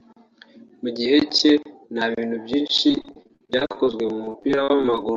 mu gihe cye nta bintu byinshi byakozwe mu mupira w’amaguru